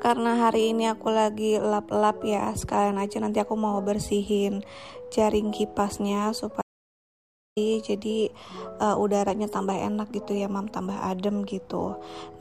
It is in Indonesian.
karena hari ini aku lagi lap-lap ya sekalian aja nanti aku mau bersihin jaring kipasnya supaya bersih jadi uh, udaranya tambah enak gitu ya mam tambah adem gitu.